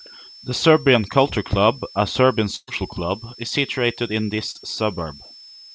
The "Serbian Cultural Club", a Serbian social club, is situated in this suburb.